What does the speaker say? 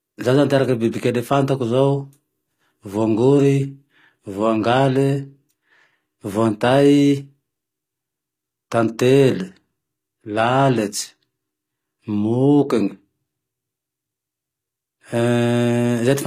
Zaho zao ty anaky bibikely fantako zao voagory, voangaly, voantay, tantely, lalitse, moky, zay ty